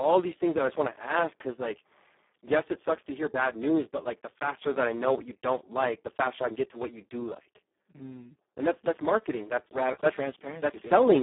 all these things that I just want to ask cuz like yes it sucks to hear bad news but like the faster that I know what you don't like, the faster I can get to what you do like. Mm and that's that's marketing. That's radical that's, transparency. That's dude. selling.